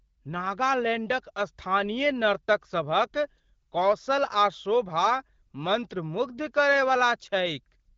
नागालैंडक स्थानीय नर्तक सभक कौशल आ शोभा मंत्रमुग्ध करयवला छैक।